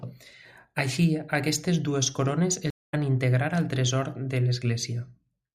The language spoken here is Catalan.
Així, aquestes dues corones van integrar al tresor de l'església.